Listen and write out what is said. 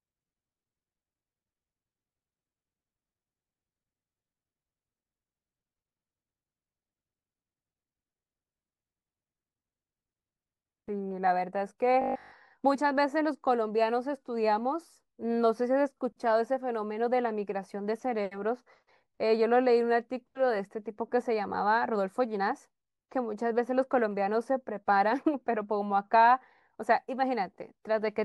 Sí, la verdad es que muchas veces los colombianos estudiamos, no sé si has escuchado ese fenómeno de la migración de cerebros, Eh, yo lo leí en un artículo de este tipo que se llamaba Rodolfo Ginás, que muchas veces los colombianos se preparan, pero como acá, o sea, imagínate, tras de que